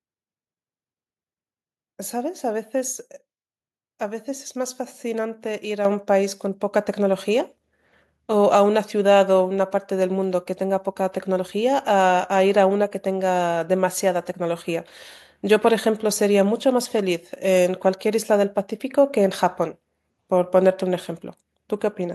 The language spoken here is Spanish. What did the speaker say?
¿Sabes? A veces, a veces es más fascinante ir a un país con poca tecnología o a una ciudad o una parte del mundo que tenga poca tecnología a, a ir a una que tenga demasiada tecnología. Yo, por ejemplo, sería mucho más feliz en cualquier isla del Pacífico que en Japón, por ponerte un ejemplo. ¿Tú qué opinas?